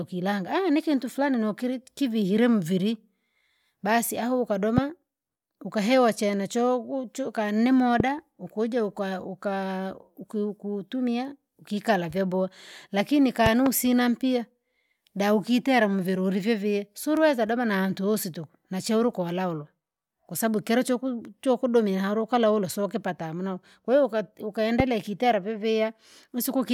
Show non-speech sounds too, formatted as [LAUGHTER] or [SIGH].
nukilanga [HESITATION] nikintu furani nikili kivi hiri muviri, basi ahu ukadoma? Ukahewa chene choku chokanimuda ukuja uka- uka- uka ukiukutumia ukikala vyabowa, lakini kanusina mpia. Daukitera muviri uli vyavia, suruweza doma na ntuusi tuku nacheuru kolaolo kwasabu kira chuku chokudomie harukala ulo sokipata hamuna we uka- ukaendelea ikitera vyavia, isiku